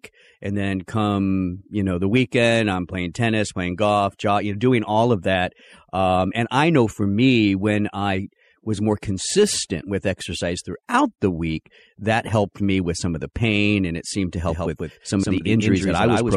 and then come, you know, the weekend, I'm playing tennis, playing golf, jog, you know, doing all of that. Um, and I know for me, when I was more consistent with exercise throughout the week, that helped me with some of the pain and it seemed to help with some of the injuries that I was prone